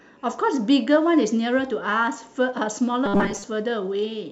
of course bigger one is nearer to us smaller one is further away